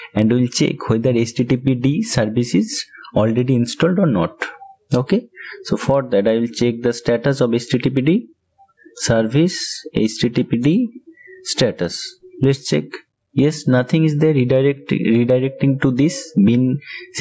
and we'll check whether httpd service is already installed or not okay so for that i will check the status of httpd service httpd status let's check yes nothing is there redirect redirecting to this bin